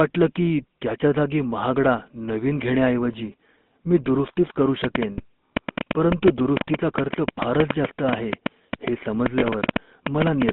वाटलं की त्याच्या जागी महागडा नवीन घेण्याऐवजी मी दुरुस्तीच करू शकेन, परंतु दुरुस्तीचा खर्च फारच जास्त आहे हे समजल्यावर मला